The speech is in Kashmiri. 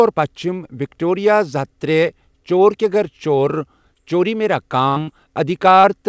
اور پَشچِم، وِکٹورِیا زٕ ہتھ ترے، چور کے گَر چور، چوری میرا کام، أدِھکار، تہٕ